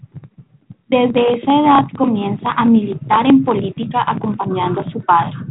Desde esa edad comienza a militar en política acompañando a su padre.